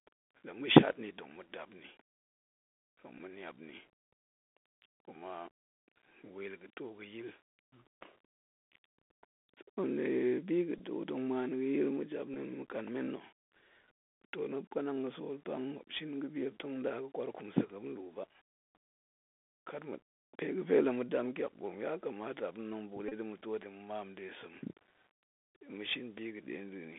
La ma̱ shiat ni, tong madap ni tong ma̱niap ni, kuma weel ga̱tro ga̱yil nnie biga̱ too tong muan yi ga̱yil, ma̱japna̱a̱n ma̱kang men nna̱ ma̱twoot muop puan ga̱sol pang, muop shin ga̱pe muop tong ɗa maa̱kwaarkum sek muop nluba kat muop mpe ga̱pe lamaa dam tyak gurum, ya kamata muop ɗin tong buk ɗe ma̱twoot yi ma̱ maam de sem, ɗe mashin biga̱ ɗe nɗa̱a̱n yi,